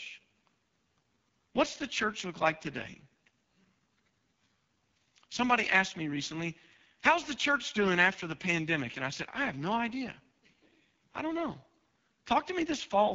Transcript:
What's the church look like today? Somebody asked me recently, How's the church doing after the pandemic? And I said, I have no idea. I don't know. Talk to me this fall